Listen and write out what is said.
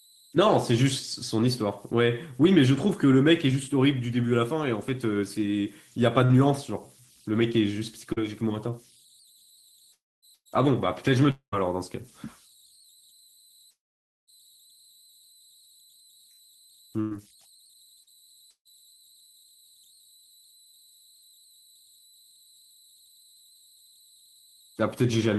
Non, c'est juste son histoire. Ouais. Oui, mais je trouve que le mec est juste horrible du début à la fin et en fait, euh, c'est il y a pas de nuance, genre. Le mec est juste psychologiquement atteint. Ah bon, bah peut-être je me alors dans ce cas. Mhm. Ah peut-être j'ai jamais